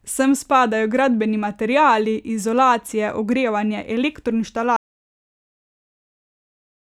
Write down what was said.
Sem spadajo gradbeni materiali, izolacije, ogrevanje, elektroinštalacije